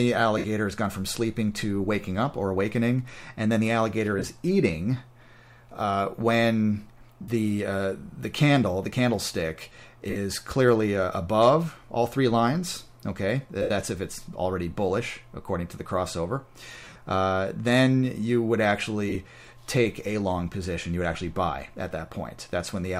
the alligator has gone from sleeping to waking up or awakening, and then the alligator is eating uh, when the uh, the candle, the candlestick, is clearly uh, above all three lines, Okay, that's if it's already bullish according to the crossover. Uh, then you would actually take a long position. You would actually buy at that point. That's when the